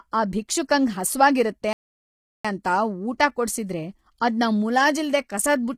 ಆ ಭಿಕ್ಷುಕಂಗ್‌ ಹಸ್ವಾಗಿರತ್ತೆ ಅಂತ ಊಟ ಕೊಡ್ಸಿದ್ರೆ ಅದ್ನ ಮುಲಾಜಿಲ್ದೇ ಕಸದ್‌